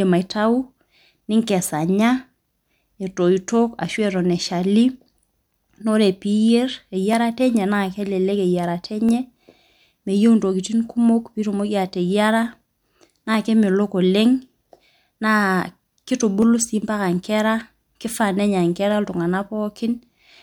ninkes anya eshali na ore piyier na kelek eyiarata enye peyieu itumoki ateyiara nakemelok oleng na kitubulu mbaka nkera kifaa nenya nkera ntokitin pookin